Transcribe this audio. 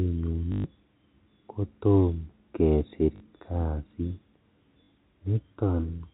kotom kesir kazit niton